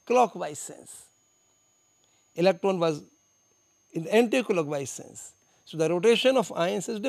clockwise sense. Electron was in the anticlockwise sense. So the rotation of ions is